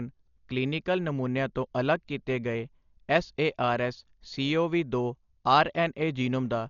clinical ਨਮੂਨਿਆਂ ਤੋਂ ਅਲੱਗ ਕੀਤੇ ਗਏੇ ਐੱਸਏਆਰਐੱਸ ਸੀਓਵੀ ਦੋ ਆਰਐੱਨਏ ਜੀਨੋਮ ਦਾ